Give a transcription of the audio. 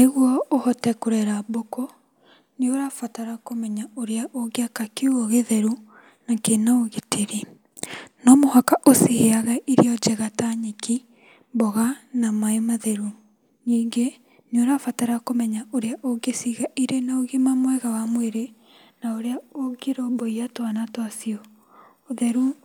Nĩguo ũhote kũrera mbũkũ, nĩ ũrabatara kũmenya ũrĩa ũngĩaka kiugũ gĩtheru na kĩna ũgitĩri. Nomũhaka ũciheage irio njega ta nyeki, mboga na maaĩ matheru. Ningĩ nĩũrabatara kũmenya ũrĩa ũngĩcihe irĩ na ũgima mwega wa mwĩrĩ na ũrĩa ũngĩrũmbũiya twana twacio ũtheru